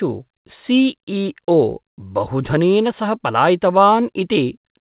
C E O बहुधनेन सह पलायितवान् इति